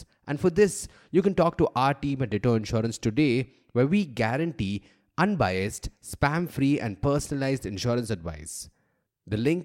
And for this, you can talk to our team at Ditto Insurance today, where we guarantee unbiased, spam free, and personalized insurance advice. The link